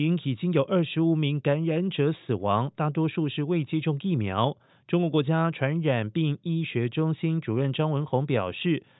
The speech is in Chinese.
已经有二十五名感染者死亡，大多数是未接种疫苗。中国国家传染病医学中心主任张文宏表示，